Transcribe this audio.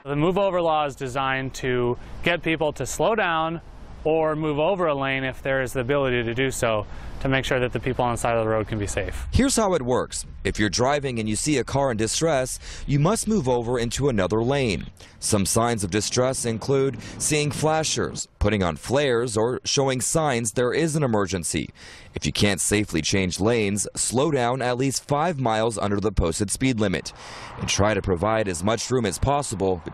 The move over law is designed to get people to slow down or move over a lane if there is the ability to do so to make sure that the people on the side of the road can be safe. Here's how it works. If you're driving and you see a car in distress, you must move over into another lane. Some signs of distress include seeing flashers, putting on flares, or showing signs there is an emergency. If you can't safely change lanes, slow down at least five miles under the posted speed limit and try to provide as much room as possible